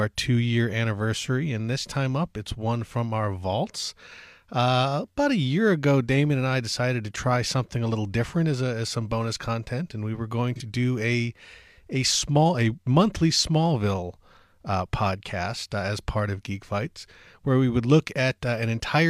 our two year anniversary, and this time up, it's one from our vaults. Uh, about a year ago, Damon and I decided to try something a little different as, a, as some bonus content, and we were going to do a a small a monthly Smallville uh, podcast uh, as part of Geek Fights where we would look at uh, an entire